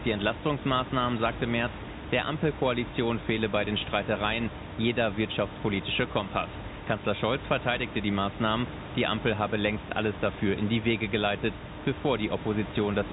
die Entlastungsmaßnahmen sagte Merz, der Ampelkoalition fehle bei den Streitereien jeder wirtschaftspolitische Kompass. Kanzler Scholz verteidigte die Maßnahmen, die Ampel habe längst alles dafür in die Wege geleitet, bevor die Opposition das